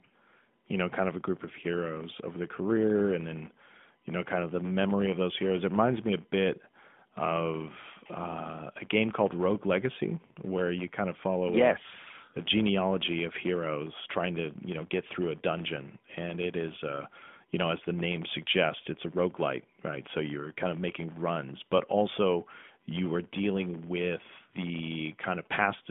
you know, kind of a group of heroes over their career, and then, you know, kind of the memory of those heroes. It reminds me a bit of uh, a game called Rogue Legacy, where you kind of follow yes. a, a, genealogy of heroes trying to you know get through a dungeon, and it is uh, you know as the name suggests, it's a roguelite, right? So you're kind of making runs, but also you are dealing with the kind of past